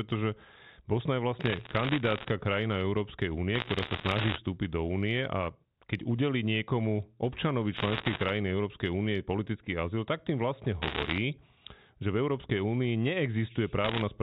pretože Bosna je vlastne kandidátska krajina Európskej únie, ktorá sa snaží vstúpiť do únie a keď udeli niekomu občanovi členskej krajiny Európskej únie politický azyl, tak tým vlastne hovorí, že v Európskej únii neexistuje právo na